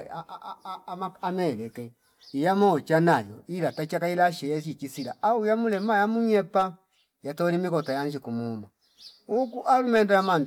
amak amaelek iyamo chana nayo ila tacha kaileshe sichi chisila au yamulema yamuyepa yatolime kutoya yanji kumuma uku alumondo yamanda